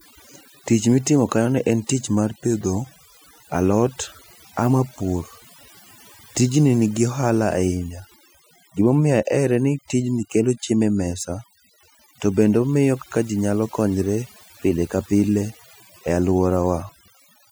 Tich mitimo kanyono en tich mar pidho alot ama pur. Tijni nigi oahala ahinya. Gima omiyo ahere ni tijni kelo chiemo e mesa tobende omiyo kaka jii nyalo konyre pile ka pile e aluorawa